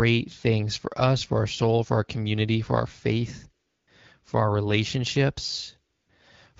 great things for us, for our soul, for our community, for our faith, for our relationships,